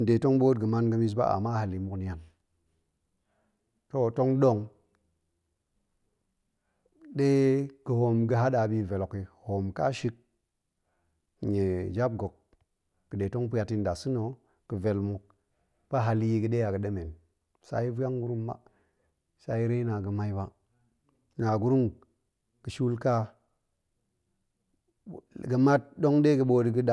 nde tong ɓoot gaman gamis ba ama hali muk nian, toh tong ɗong ɗe ga̱hoom ga̱ haɗa bi vel hok yi, hoom kasuk, nnie jab gok nɗe tong puat yi nɗasa̱na̱, ga̱ vel mule pa̱ hali ga̱ɗe a biga ɗemen, tsa ya̱ vuang gurum ba tsa ya̱ rena ga̱mi ba, na gurum ga̱ shuulka, gamat dong ɗe ga̱ ɗoot yi ga̱ɗan